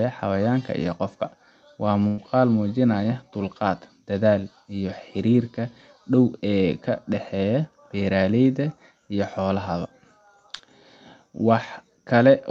xayawaanka iyo qofka. Waa muuqaal muujinaya dulqaadka, dadaalka, iyo xiriirka dhow ee ka dhexeeya beeraleyda iyo xoolahooda. Wax kale